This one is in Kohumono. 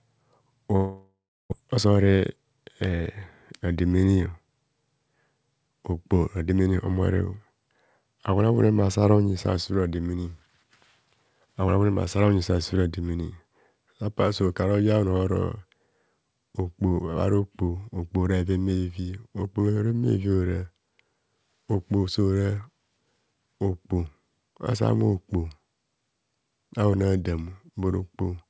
oso reerademene okpoho rademene omorebh awoone awone ma sa rayi iso asu rademene awoone awoone masa ra nyi iso asu ra demene opo so kara onor oro okpoho gwabhora okpoho ora bheven bhevi okpoho bheven breviora оkро sora оkро asa humо оkро anna adam bur okpo